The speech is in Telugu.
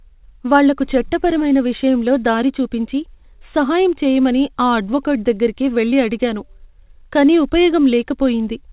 వాళ్ళకు చట్టపరమైన విషయంలో దారి చూపించి, సహాయం చేయమని ఆ అడ్వొకేట్ దగ్గరకు వెళ్లి అడిగాను, కానీ ఉపయోగం లేకపోయింది!